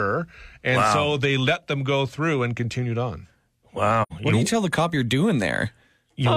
and wow. so they let them go through and continued on. Wow. What do you tell the cop you're doing there? You oh,